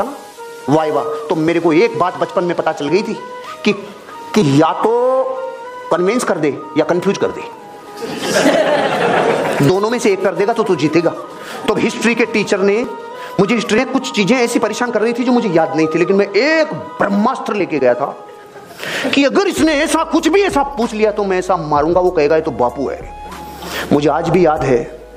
था ना वाइवा तो मेरे को एक बात बचपन में पता चल गई थी कि कि या तो कन्विंस कर दे या कंफ्यूज कर दे दोनों में से एक कर देगा तो तू जीतेगा तो हिस्ट्री के टीचर ने मुझे हिस्ट्री में कुछ चीजें ऐसी परेशान कर रही थी जो मुझे याद नहीं थी लेकिन मैं एक ब्रह्मास्त्र लेके गया था कि अगर इसने ऐसा कुछ भी ऐसा पूछ लिया तो मैं ऐसा मारूंगा वो कहेगा ये तो बापू है मुझे आज भी याद है